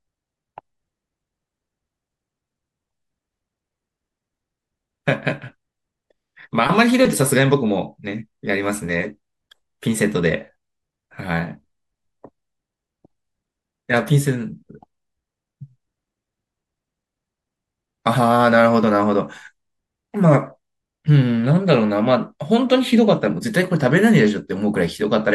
まあ、あんまりひどいとさすがに僕もね、やりますね。ピンセットで。はい。いや、ピースン、ああ、なるほど、なるほど。まあ、うん、なんだろうな。まあ、本当にひどかったら、もう絶対これ食べれないでしょって思うくらいひどかったら、